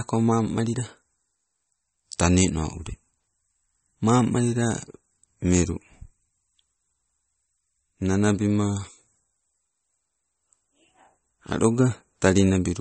mam malila, taneno ule. Mammalila melu. Nanabima, aloga talinabilu